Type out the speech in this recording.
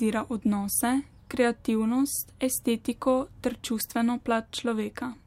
odnose, kreativnost, estetiko ter čustveno plat človeka.